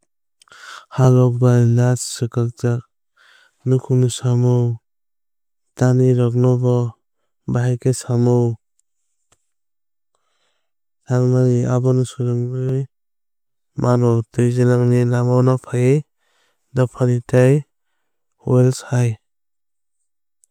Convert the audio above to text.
holwog bai nai swkakjak. Nukhungni samung tanwuirokno bo bahai khe samung tangnai abono swrwngwui mano. Twijlangni langmano phawui dophani tei whales hai